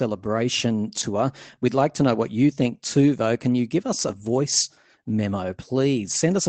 Celebration tour. We'd like to know what you think too, though. Can you give us a voice memo. Please send us a